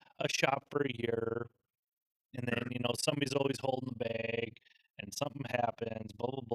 a shop for a year, and then mm-hmm. you know somebody's always holding the bag, and something happens, blah blah